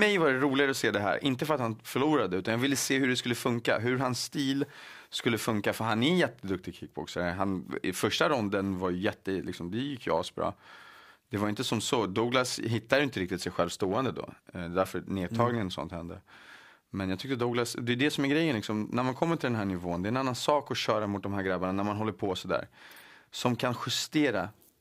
mig var det roligare att se det här, inte för att han förlorade utan jag ville se hur det skulle funka, hur hans stil skulle funka för han är en jätteduktig kickboxare. Han, I första ronden var jätte, liksom, det gick ju asbra. Det var inte som så, Douglas hittade inte riktigt sig själv stående då. Eh, därför nedtagningen och mm. sånt hände. Men jag tyckte Douglas, det är det som är grejen liksom. När man kommer till den här nivån, det är en annan sak att köra mot de här grabbarna när man håller på sådär. Som kan justera